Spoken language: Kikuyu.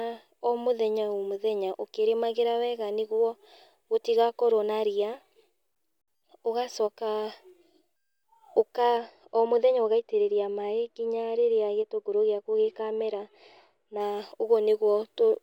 o mũthenya o mũthenya ũkĩrĩmagĩra wega nĩguo gũtigakorwo na ria, ũgacoka ũka o mũthenya ũgaitĩrĩria maĩ nginya rĩrĩa gĩtũngũrũ gĩaku gĩkamera, na ũguo nĩguo tũ